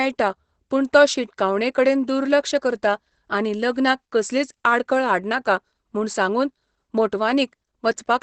मेळटा, पूण तो शिटकावणेकडेन दुर्लक्ष करता आनी लग्नाक कसलीच आडखळ हाडनाका म्हूण सांगून मोटवानीक वचपाक